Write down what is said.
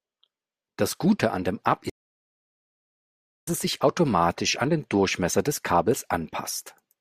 Das Gute an dem es sich automatisch an den Durchmesser des Kabels anpasst.